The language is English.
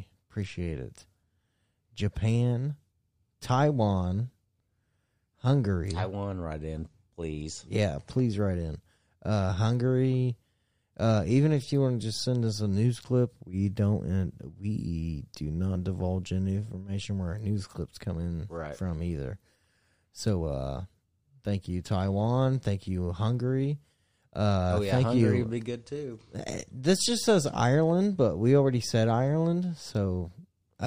Appreciate it. Japan. Taiwan. Hungary. Taiwan, right in, please. Yeah, please write in. Uh, Hungary. Uh, even if you want to just send us a news clip, we don't. We do not divulge any information where our news clips come in right. from either. So uh, thank you, Taiwan. Thank you, Hungary. Uh, oh yeah, Hungary you. would be good too. This just says Ireland, but we already said Ireland. So,